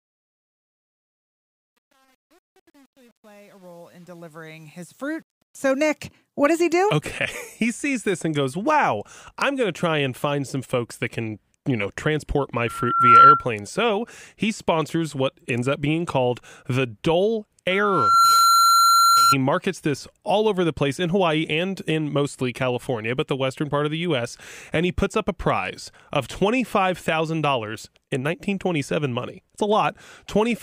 He sees some potential and decides this could potentially play a role in delivering his fruit. So Nick, what does he do? Okay. He sees this and goes, wow, I'm going to try and find some folks that can you know, transport my fruit via airplane. So he sponsors what ends up being called the Dole Air Race and he markets this all over the place in Hawaii and in mostly California, but the western part of the US, and he puts up a prize of $25,000 in 1927 money. It's a lot.